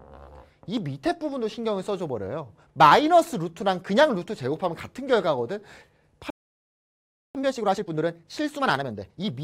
이 밑에 부분도 신경을 써줘 버려요. 마이너스 루트랑 그냥 루트 제곱하면 같은 결과거든. 판별식으로 하실 분들은 실수만 안 하면 돼. 이